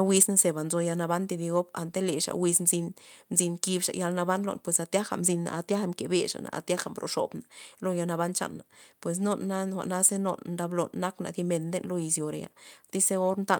wiz zeba nzo yalnaban thidi gob antalexa wiz mzyn nzin nkibxa yalnaban lon pues a tyaja a tyaja mke bexana tyaja mbroxobna lo yalnaban chana pues nu na jwa'naza nun ndablo nakna thi men nden lo izyore ya tyz or